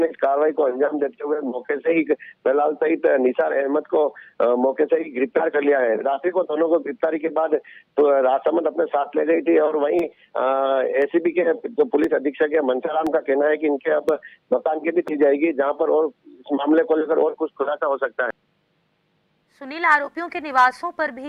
इस कार्रवाई को अंजाम देते हुए मौके से ही दलाल सहित निसार अहमद को मौके से ही गिरफ्तार कर लिया है रात्रि को दोनों को गिरफ्तारी के बाद तो राजसमंद अपने साथ ले गई थी और वहीं एसीबी के जो पुलिस अधीक्षक है मंसाराम का कहना है कि इनके अब मकान की भी ली जाएगी जहां पर और इस मामले को लेकर और कुछ खुलासा हो सकता सुनील आरोपियों के निवासों पर भी